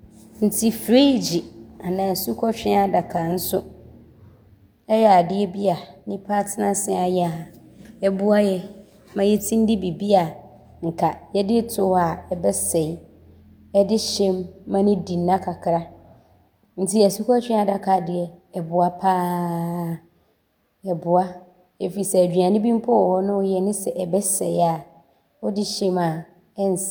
Nti friigyi anaa asukɔtwea adaka so yɛ adeɛ bi a nnipa atena ase ayɛ a ɔboa yɛ ma yɛtim de bibi a nka yɛde to hɔ a ɔbɛsɛe de hyɛm ma no di nna kakra. Nti asukɔtwea adaka deɛ, ɔyɛ pa ara, ɔboa firi sɛ aduane bi mpo wɔ hɔ ne woyɛ ne sɛ ɔbɛsɛe a, wode hyɛm a ɔnsɛe,